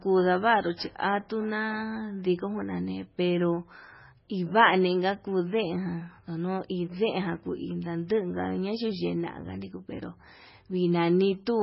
kuu ndavaru chí atuna ndekuna ne'e pero ivaninja kuu deen ján, unuu iin deen ján kuu inka kuu nda'a nayuyen kani pero kuinani tuu